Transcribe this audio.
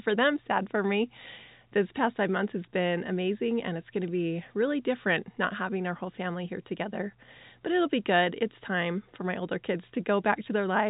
for them, sad for me. This past five months has been amazing, and it's going to be really different not having our whole family here together. But it'll be good. It's time for my older kids to go back to their lives,